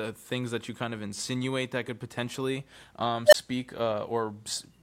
the things that you kind of insinuate that could potentially um, speak uh, or s-